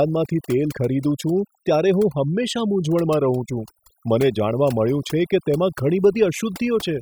દુકાનમાંથી તેલ ખરીદું છું ત્યારે હું હંમેશા મૂંઝવણમાં રહું છું. મને જાણવા મળ્યું છે કે તેમાં ઘણી બધી અશુદ્ધિઓ છે.